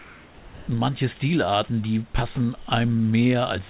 manche Stilarten, die passen einem mehr als